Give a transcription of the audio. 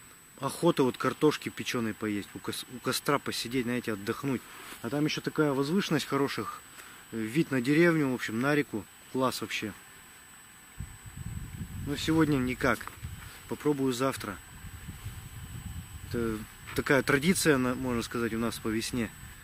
охота вот картошки печеной поесть, у, ко у костра посидеть, знаете, отдохнуть. А там еще такая возвышенность хороших, э, вид на деревню, в общем, на реку. Класс вообще. Но сегодня никак. Попробую завтра. Это такая традиция, можно сказать, у нас по весне.